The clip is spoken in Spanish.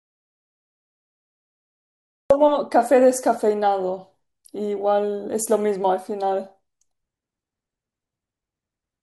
tomo café descafeinado. y igual es lo mismo al final.